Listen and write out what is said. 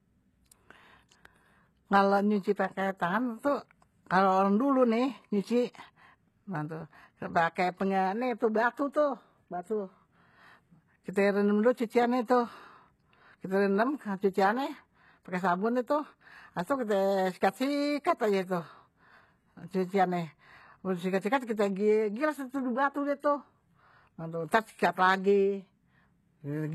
Kalo nyuci pake tangan tuh kalo orang dulu nih nyuci pake batu tuh batu, kite rendem dulu cuciannye tuh, kite rendem cuciannye pake sabun deh tuh habis itu kite sikat sikat aje tuh cuciannye, udeh disikat sikat kite giles deh dibatu tuh ntar sikat lagi,